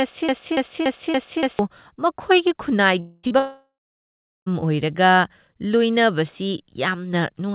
ꯃꯈꯣꯏꯒꯤ ꯈꯨꯟꯅꯥꯏꯒꯤ ꯐꯤꯕꯝꯗ ꯑꯣꯏꯔꯒ ꯂꯣꯏꯅꯕꯁꯤ ꯌꯥꯝꯅ